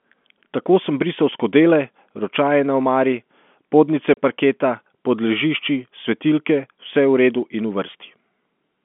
Tako sem brisal skodele, ročaje na omari, podnice parketa, pod ležišči, svetilke, vse v redu in v vrsti.